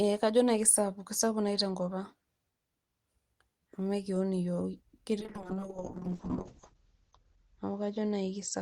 kajo naaji kisapuk. kisapuk naai tenkop ang'.amu ekiun iyiook. ketii iltunganak oun kumok. neku kajo naji